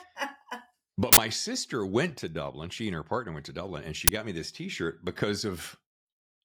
But my sister went to Dublin. She and her partner went to Dublin, and she got me this T-shirt because of,